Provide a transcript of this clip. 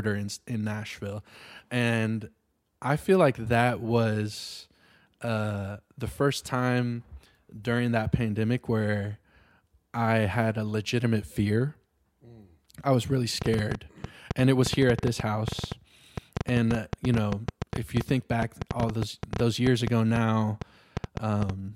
in in Nashville, and I feel like that was uh, the first time during that pandemic where I had a legitimate fear. I was really scared, and it was here at this house, and uh, you know if you think back all those those years ago now. Um,